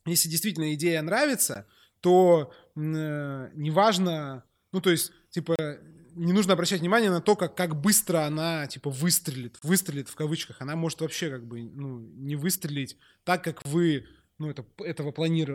если действительно идея нравится, то э, неважно, ну то есть, типа, не нужно обращать внимание на то, как, как быстро она, типа, выстрелит, выстрелит в кавычках. Она может вообще, как бы, ну, не выстрелить так, как вы, ну, это, этого планиров,